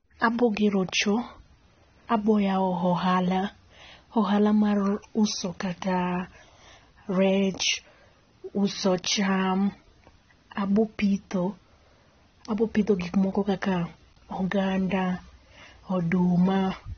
abogero choo, aboyao ohala, ohala mar uso kata rech, uso cham, abo pitho, abo pidho gikmoko kaka oganda, oduma